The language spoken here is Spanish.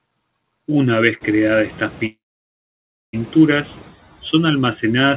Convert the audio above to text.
Una vez creadas estas pinturas, son almacenadas